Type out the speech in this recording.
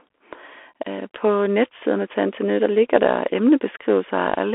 På nettsidene til NTNU, der ligger det emnebeskrivelser av alle